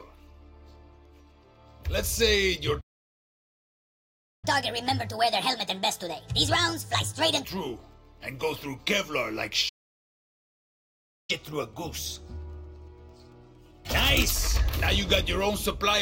Let's say your target remembered to wear their helmet and vest today. These rounds fly straight and true, and go through Kevlar like shit through a goose. Nice! Now you got your own supply